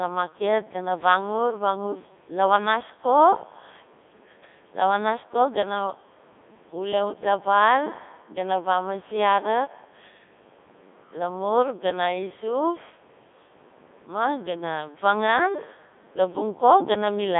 market gana vangur vangur lawanaas ko- lawanaas gana wule wut lavaal. gana vamazir xarak, lamur gana izuf. maan gana vangan. labung ko gana